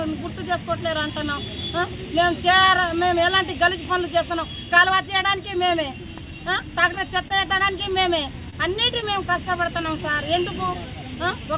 గుర్తు చేసుకోవట్లేరు అంటున్నాం మేము చేర మేము ఎలాంటి గలిజు పనులు చేస్తున్నాం కాలువ తీయడానికి మేమే ట్రాక్టర్ చెత్త ఎత్తడానికి మేమే అన్నిటి మేము కష్టపడుతున్నాం సార్ ఎందుకు